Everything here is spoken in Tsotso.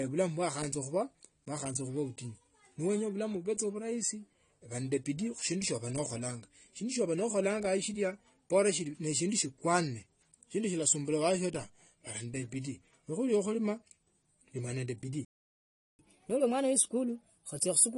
bwakhuanza khuba butinyu nowenya bulamu bubee sa bulayi baa nende bindu khusindu oba nokholonga shindu oba nokholange shilia neshindu shikwame shindu shilosumbula wasio taa baa nende bidii nikhali ne khulima lima nende bidii noli mwana wa eskuli ochia khusikuli